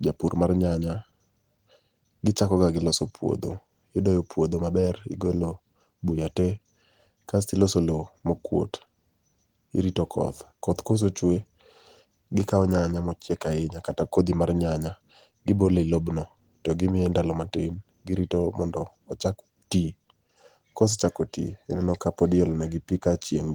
japur mar nyanya gichako ga gi loso puodho. Idoyo puodho maber. Gigolo buya te kasto giloso lowo mokuot. Girito koth, koth ka osechwe gikawo nyanya mochiek ahinya kata kodhi mar nyanya gibolo e lobno to gimiye ndalo matin. Girito mondo ochak ti kosechako ti ineno ka pod iolo negi pi ka chieng'